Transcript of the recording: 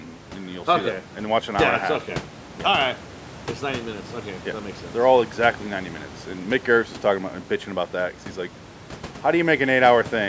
in, and you'll see. Okay. That. And watch an hour and a half. okay. Yeah. All right. It's 90 minutes. Okay, Yeah. that makes sense. They're all exactly 90 minutes. And Mick Garris is talking about and bitching about that because he's like, how do you make an eight hour thing?